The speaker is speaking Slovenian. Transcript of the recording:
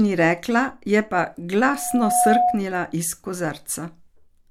ni rekla, je pa glasno srknila iz kozarca.